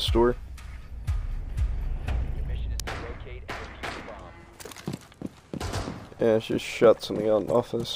a door. Yeah, she shot something out in the office.